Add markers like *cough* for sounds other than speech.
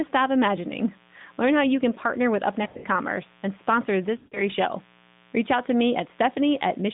stop imagining. *laughs* Learn how you can partner with UpNext in Commerce and sponsor this very show. Reach out to me at stephanie at